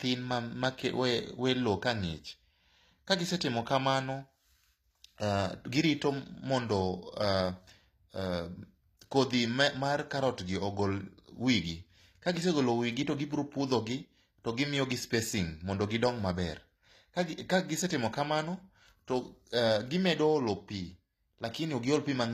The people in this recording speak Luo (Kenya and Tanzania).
ma we lowo ka ng'ich. Kagise timo kamano ee girito mondo ee mondo kodhi mar karot gi ogol wigi. Ka gise golo wigi to gibiro pudhogi to gimiyogi spacing mondo gidong maber. Kagisetimo kamano to gimedo olo pi lakini ok giol pi